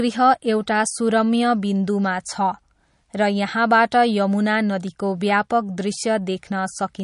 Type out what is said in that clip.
गृह एउटा सुरम्य बिन्दुमा छ र यहाँबाट यमुना नदीको व्यापक दृश्य देख्न